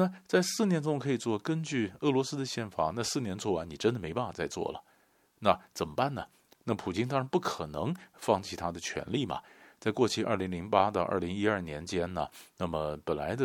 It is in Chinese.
呢，在四年总统可以做，根据俄罗斯的宪法，那四年做完，你真的没办法再做了。那怎么办呢？那普京当然不可能放弃他的权利嘛，在过去二零零八到二零一二年间呢，那么本来